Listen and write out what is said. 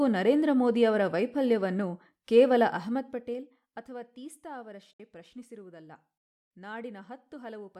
ನರೇಂದ್ರ ಮೋದಿಯವರ ವೈಫಲ್ಯವನ್ನು ಕೇವಲ ಅಹಮದ್ ಪಟೇಲ್ ಅಥವಾ ತೀಸ್ತಾ ಅವರಷ್ಟೇ ಪ್ರಶ್ನಿಸಿರುವುದಲ್ಲ ನಾಡಿನ ಹತ್ತು ಹಲವು